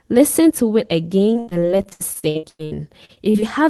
Listen to it again and let it sink in. If you haven't